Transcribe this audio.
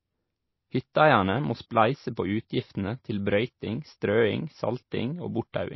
Hytteeierne må spleise på utgiftene til brøyting, strøing, salting og borttauing.